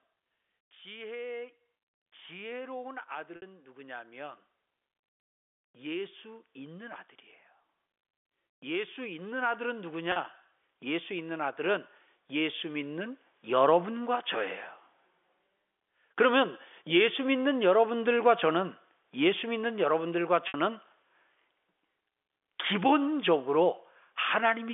지혜 지혜로운 아들은 누구냐면 예수 있는 아들이에요. 예수 있는 아들은 누구냐? 예수 있는 아들은 예수 믿는 여러분과 저예요. 그러면 예수 믿는 여러분들과 저는 예수 믿는 여러분들과 저는 기본적으로 하나님이